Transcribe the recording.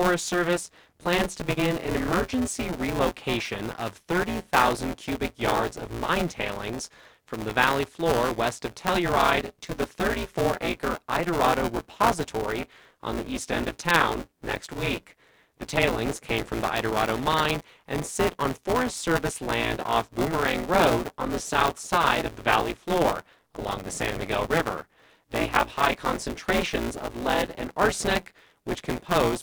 Forest Service, plans to begin an emergency relocation of 30,000 cubic yards of mine tailings from the valley floor west of Telluride to the 34 acre Idarado Repository on the east end of town next week. The tailings came from the Idarado mine and sit on Forest Service land off Boomerang Road on the south side of the valley floor along the San Miguel River. They have high concentrations of lead and arsenic, which can pose